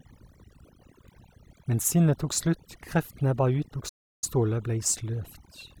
Men sinnet tok slutt, kreftene ebba ut og stålet blei sløvt.